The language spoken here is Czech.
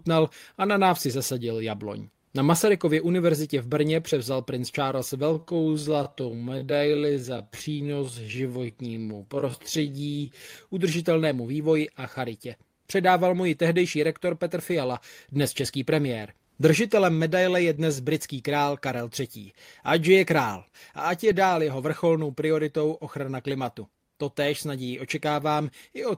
ochutnal a na návsi zasadil jabloň. Na Masarykově univerzitě v Brně převzal princ Charles velkou zlatou medaili za přínos životnímu prostředí, udržitelnému vývoji a charitě. Předával mu ji tehdejší rektor Petr Fiala, dnes český premiér. Držitelem medaile je dnes britský král Karel III. Ať je král a ať je dál jeho vrcholnou prioritou ochrana klimatu. To též s nadějí očekávám i od